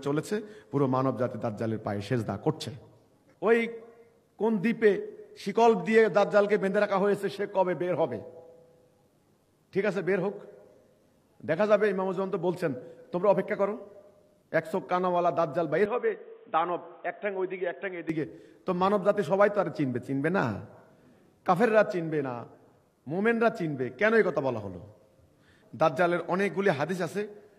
চলেছে পুরো মানব জাতি দাজ্জালের পায়ে সেজদা করছে ওই কোন দ্বীপে শিকল দিয়ে জালকে বেঁধে রাখা হয়েছে সে কবে বের হবে ঠিক আছে বের হোক দেখা যাবে ইমামজন্ত বলছেন তোমরা অপেক্ষা করো একশো কানাওয়ালা জাল বাইর হবে দানব একঠাং ওইদিকে একঠাং এদিকে তো মানব জাতি সবাই তো আর চিনবে চিনবে না কাফেররা চিনবে না মোমেনরা চিনবে কেন এই কথা বলা হলো জালের অনেকগুলি হাদিস আছে